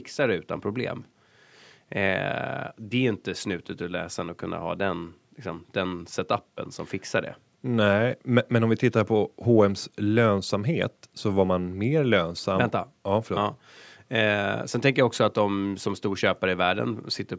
fixar det utan problem. Eh, det är inte snutet ur läsaren att kunna ha den, liksom, den setupen som fixar det. Nej, men, men, om vi tittar på HMs lönsamhet så var man mer lönsam. Vänta. Ja, förlåt. Ja. Eh, sen tänker jag också att de som storköpare i världen sitter